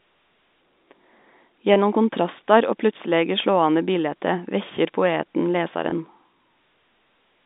Gjennom kontrastar og plutselege slåande bilete vekkjer poeten lesaren.